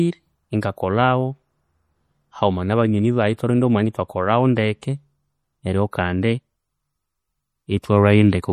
inga kolhawo haghuma na banywani bayi ithwa rondya omwanya ithwakolhawo ndeke neryo kandi ithwalwyo ndeke